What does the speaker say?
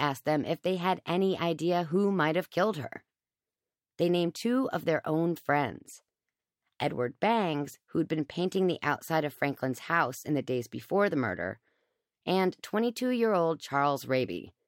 asked them if they had any idea who might have killed her. They named two of their own friends Edward Bangs, who'd been painting the outside of Franklin's house in the days before the murder, and 22 year old Charles Raby,